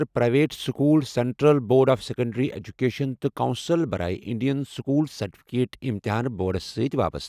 Private school central board of secondary education تہٕ council برائے Indian school certificate امتحانہٕ بورڈَس سۭتۍ وابستہٕ۔